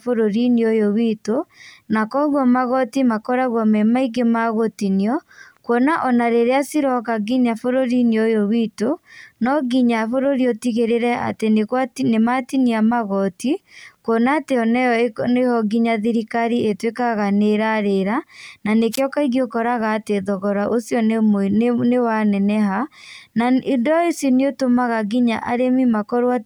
bũrũri-inĩ ũyũ witũ, na koguo magoti makoragwo me maingĩ magũtinio, kuona ona rĩrĩa ciroka nginya bũrũri-inĩ ũyũ witũ, no nginya bũrũri ũtigĩrĩre atĩ nĩgwati nĩmatinia magoti, kuona atĩ ona ĩyo nĩho nginya thirikari ĩtuĩkaga nĩrarĩra, na nĩkĩo kaingĩ ũkoraga atĩ thogoro ũcio nĩ nĩwaneneha, na indo ici nĩ ũtũmaga nginya arĩmi makorwo atĩ